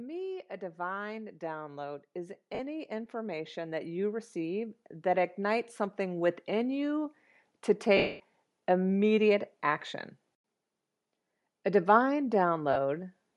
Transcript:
me, a divine download is any information that you receive that ignites something within you to take immediate action. A divine download